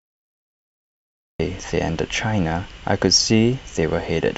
day they entered China I could see they were headed